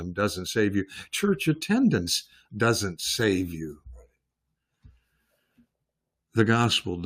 doesn't save you. Church attendance doesn't save you. The gospel